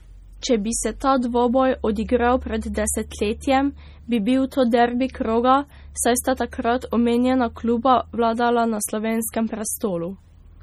Če bi se ta dvoboj odigral pred desetletjem, bi bil to derbi kroga, saj sta takrat omenjena kluba vladala na slovenskem prestolu.